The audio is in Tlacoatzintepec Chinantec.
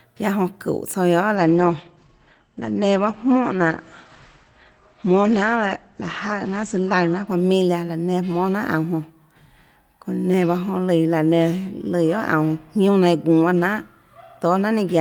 guiaâ jonã çúhå tsouã guiohà láhã niñã laã nenã bahâ jmónhà jnanhå jmónâjnanhà dehâ láhå jaøè jnanhà søã laùã jnanhà familia laã nenã jmónâ jnanhà aunå jonã çounã nenã jonã lùã laã nenã løã guiohà aunå jiúnâ nainhå guunå bahâ jnanhà tóâ jnanà ninâ guiaå søã íã guiaå çuahà bahâ janå jánâ laå nenã bahâ lùã guiohà tùhå joà guiohà aunå nenã çonã nenã bahâ